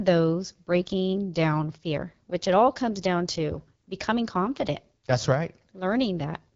those breaking down fear, which it all comes down to becoming confident. That's right. Learning that.